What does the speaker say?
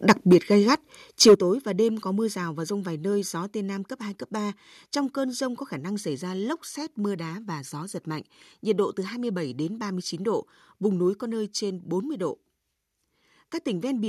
đặc biệt gai gắt, chiều tối và đêm có mưa rào và rông vài nơi, gió Tây Nam cấp 2, cấp 3. Trong cơn rông có khả năng xảy ra lốc xét, mưa đá và gió giật mạnh, nhiệt độ từ 27 đến 39 độ, vùng núi có nơi trên 40 độ. Các tỉnh ven